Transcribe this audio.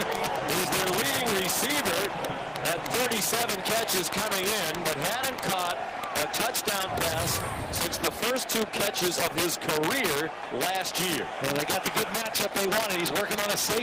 He's their leading receiver at 37 catches coming in, but hadn't caught a touchdown pass since the first two catches of his career last year. Well, they got the good matchup they wanted. He's working on a safety,